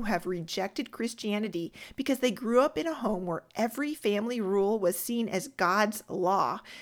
have rejected Christianity because they grew up in a home where every family rule was seen as God's law.